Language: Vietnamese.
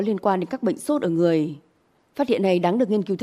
liên quan đến các bệnh sốt ở người. Phát hiện này đáng được nghiên cứu